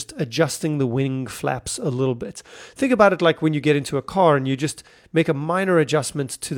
adjusting the wing flaps a little bit. Think about it like when you get into a car and you just make a minor adjustment to the